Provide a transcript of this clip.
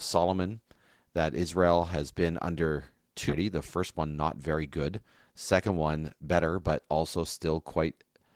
Solomon that Israel has been under two already. The first one, not very good. Second one, better, but also still quite